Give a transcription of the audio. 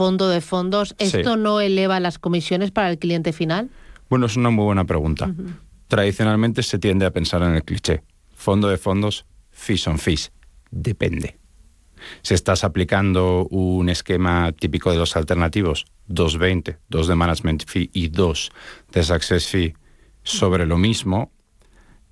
fondo de fondos, ¿esto no eleva las comisiones para el cliente final? Bueno, es una muy buena pregunta. Tradicionalmente se tiende a pensar en el cliché. Fondo de fondos, fees on fees. Depende. Si estás aplicando un esquema típico de los alternativos, 220, 2 de management fee y 2 de success fee, sobre lo mismo,